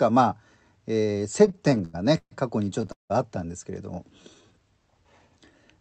かまあ、えー、接点がね過去にちょっとあったんですけれども。